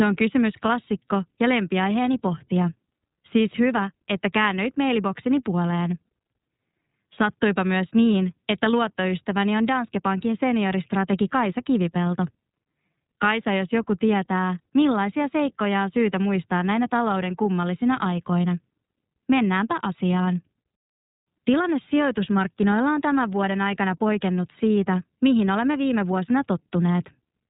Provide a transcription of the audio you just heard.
on kysymys klassikko ja lempiaiheeni pohtia. Siis hyvä, että käännyit mailibokseni puoleen. Sattuipa myös niin, että luottoystäväni on Danske Bankin senioristrategi Kaisa Kivipelto. Kaisa, jos joku tietää, millaisia seikkoja on syytä muistaa näinä talouden kummallisina aikoina. Mennäänpä asiaan. Tilanne sijoitusmarkkinoilla on tämän vuoden aikana poikennut siitä, mihin olemme viime vuosina tottuneet.